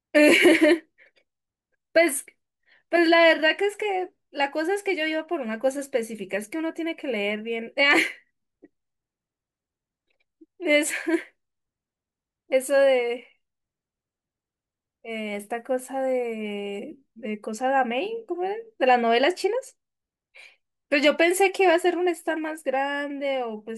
Pues, pues la verdad que es que la cosa es que yo iba por una cosa específica, es que uno tiene que leer bien eso, eso de eh, esta cosa de, de cosa de Amei ¿cómo era? De las novelas chinas. Pero yo pensé que iba a ser un stand más grande o pues